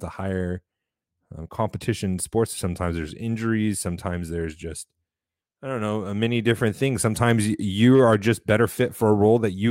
to higher um, competition sports, sometimes there's injuries, sometimes there's just, I don't know, uh, many different things. Sometimes you are just better fit for a role that you